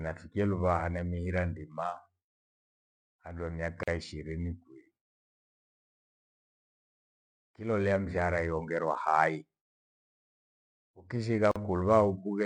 nafikilu bahane mihirandi maando miaka ishirini kui Kilo lea mshahara yongero hai, ukisi igakulwa ukugenda